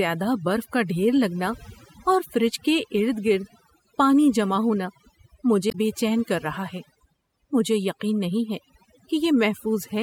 زیادہ برف کا ڈھیر لگنا اور فریج کے ارد گرد پانی جمع ہونا مجھے بے چین کر رہا ہے؛ مجھے یقین نہیں ہے کہ یہ محفوظ ہے